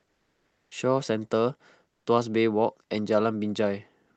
Shaw Centre Tuas Bay Walk and Jalan Binjai